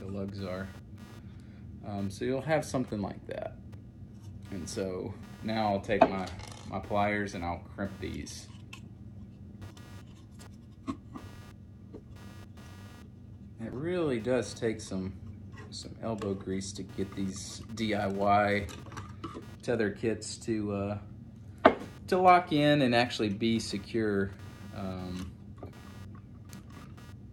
the lugs are. Um, so you'll have something like that. And so now I'll take my, my pliers and I'll crimp these. It really does take some some elbow grease to get these DIY tether kits to uh, to lock in and actually be secure. Um,